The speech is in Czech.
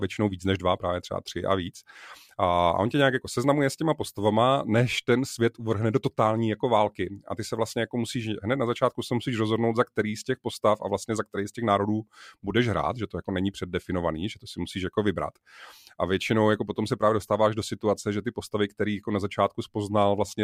většinou víc než dva, právě třeba tři a víc. Uh, a, on tě nějak jako seznamuje s těma postavama, než ten svět uvrhne do totální jako války. A ty se vlastně jako musíš hned na začátku se musíš rozhodnout, za který z těch postav a vlastně za který z těch národů budeš hrát, že to jako není předdefinovaný, že to si musíš jako vybrat. A většinou jako potom se právě dostáváš do situace, že ty postavy, které jako na začátku spoznal vlastně